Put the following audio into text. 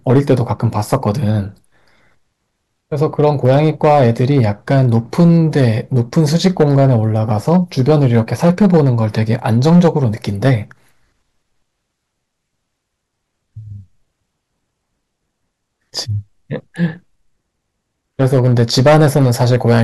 어릴 때도 가끔 봤었거든. 그래서 그런 고양이과 애들이 약간 높은 데, 높은 수직 공간에 올라가서 주변을 이렇게 살펴보는 걸 되게 안정적으로 느낀대. 그치. 예. 그래서 근데 집안에서는 사실